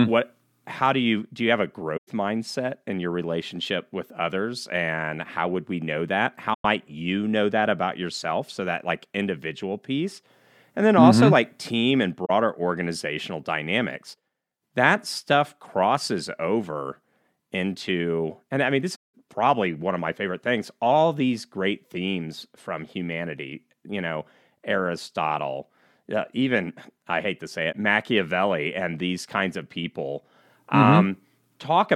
what, how do you do you have a growth mindset in your relationship with others and how would we know that how might you know that about yourself so that like individual piece and then also mm-hmm. like team and broader organizational dynamics that stuff crosses over into, and I mean, this probably one of my favorite things all these great themes from humanity, you know, Aristotle, uh, even, I hate to say it, Machiavelli and these kinds of people mm-hmm. um, mm-hmm. talk